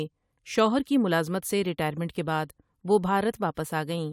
شوہر کی ملازمت سے ریٹائرمنٹ کے بعد وہ بھارت واپس آ گئیں ۔